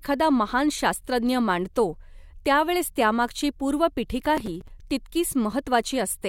एखादा महान शास्त्रज्ञ मांडतो त्यावेळेस त्यामागची पूर्वपीठिकाही तितकीच महत्वाची असते.